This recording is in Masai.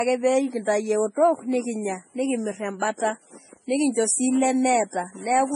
ake pekintau looto nikicho si lemeata